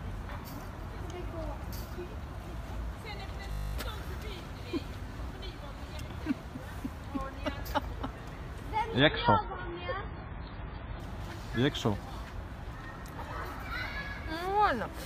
Якщо. Якщо. Нормально.